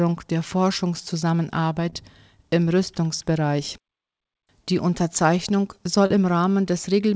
der Forschungszusammenarbeit im Rüstungsbereich. Die Unterzeichnung soll im Rahmen des